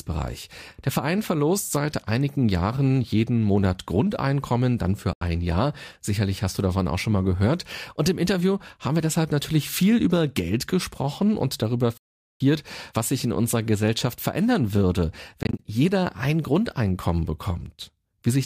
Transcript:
Der Verein verlost seit einigen Jahren jeden Monat Grundeinkommen, dann für ein Jahr. Sicherlich hast du davon auch schon mal gehört. Und im Interview haben wir deshalb natürlich viel über Geld gesprochen und darüber philosophiert, was sich in unserer Gesellschaft verändern würde, wenn jeder ein Grundeinkommen bekommt wie sich